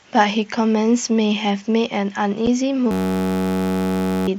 but his comments may have made an uneasy movement leader